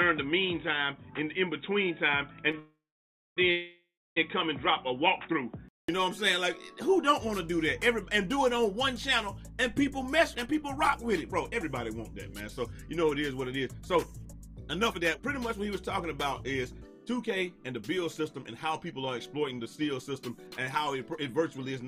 during the meantime, in in between time, and then come and drop a walkthrough. You know what I'm saying? Like, who don't want to do that? Every and do it on one channel, and people mess and people rock with it, bro. Everybody want that, man. So you know it is what it is. So enough of that. Pretty much what he was talking about is 2K and the build system and how people are exploiting the seal system and how it, it virtually is